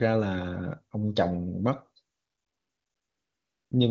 ra là ông chồng mất nhưng